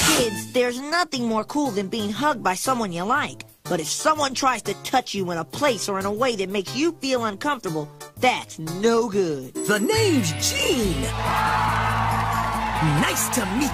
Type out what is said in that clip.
Kids, there's nothing more cool than being hugged by someone you like. But if someone tries to touch you in a place or in a way that makes you feel uncomfortable, that's no good. The name's Gene. Nice to